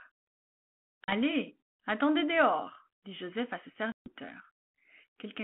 Allez, attendez dehors, dit Joseph à ses serviteurs. Quelques